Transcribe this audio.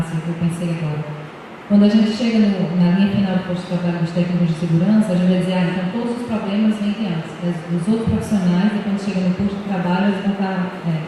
que eu pensei agora quando a gente chega no, na linha final do curso de trabalho com os técnicos de segurança, a gente vai dizer, ah, então todos os problemas vêm de antes, né, dos outros profissionais, e quando chega no curso de trabalho, eles vão estar, é,